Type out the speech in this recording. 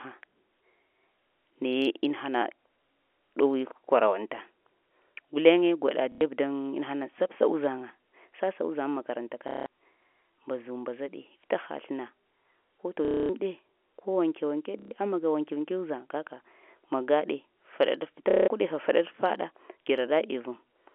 naye inahana dowi kə kwarawanta, guleŋe gwaɗa dzeb daŋ inahana sabsa uzaŋa, sasa uzaŋ aŋ makaranata kana mbazu-mbaza de vita haha sləna ko tot timɗe, ko wanke-wanke amaga wanke-wanke uzaŋ kakana magaɗe faɗaɗab-vita makw ɗe, faɗaɗ faɗa gyarara iveŋ